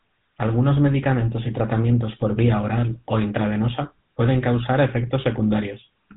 Algunos medicamentos y tratamientos por vía oral o intravenosa pueden causar efectos secundarios.